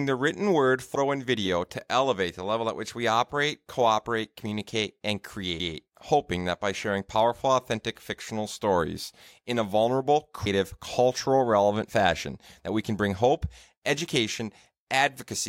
the written word, photo, and video to elevate the level at which we operate, cooperate, communicate, and create, hoping that by sharing powerful, authentic, fictional stories in a vulnerable, creative, cultural relevant fashion, that we can bring hope, education, advocacy,